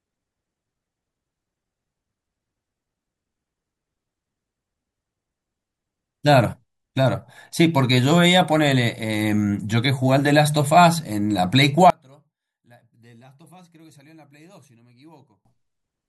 Claro, claro. Sí, porque yo veía, ponele, em, yo que jugué al The Last of Us en la Play cuatro la, The Last of Us creo que salió en la Play 2 si no me equivoco.